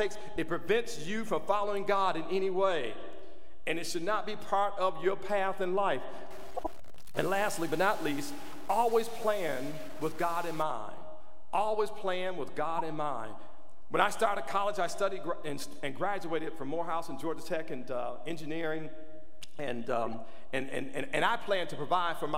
takes, it prevents you from following God in any way. And it should not be part of your path in life. And lastly, but not least, always plan with God in mind always playing with God in mind. When I started college, I studied and, and graduated from Morehouse and Georgia Tech and uh, engineering. And, um, and, and, and, and I planned to provide for my